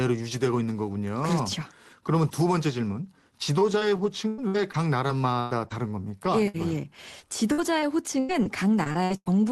유지되고 있는 거군요. 그렇죠. 그러면 두 번째 질문. 지도자의 호칭은 왜 각 나라마다 다른 겁니까? 예, 예, 지도자의 호칭은 각 나라의 정부